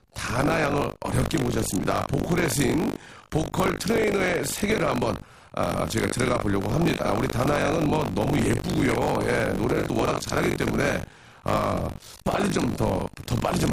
다나양을 어렵게 모셨습니다. 보컬의 신, 보컬 트레이너의 세계를 한번 아, 제가 들어가 보려고 합니다. 우리 다나양은 뭐 너무 예쁘고요. 예, 노래를 또 워낙 잘하기 때문에 아, 빨리 좀 더, 더 빨리 좀